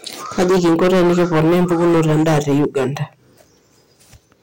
Kaji kinko tenekiponaa empukunoto endaa te Uganda?